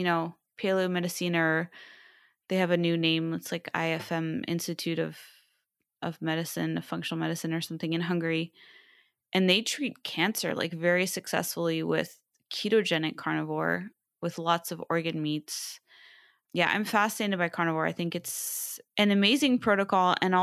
know Paleo medicine, or they have a new name. It's like IFM Institute of of Medicine, of Functional Medicine or something in Hungary. And they treat cancer like very successfully with ketogenic carnivore with lots of organ meats. Yeah, I'm fascinated by carnivore. I think it's an amazing protocol and